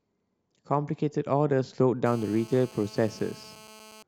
complicated orders slowed down the retail processes